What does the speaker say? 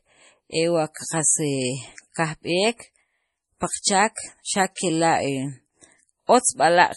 ewa' qas he kajb'eek pi qachaak xa' kela' he otz b'ala'